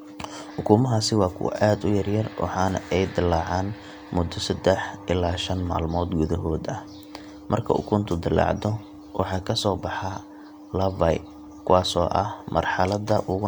Ukumahaasi waa kuwo aad u yaryar, waxaana ay dillaacaan muddo saddex ilaa shan maalmood gudahood ah. Marka ukunta dillaacdo, waxaa kasoo baxa larvae, kuwaasoo ah marxaladda ugu